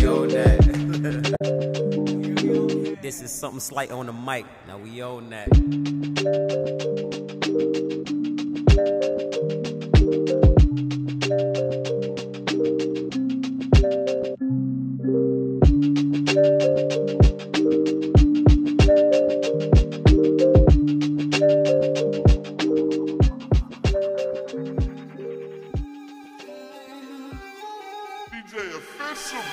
something slight on the mic. Now we own that. It's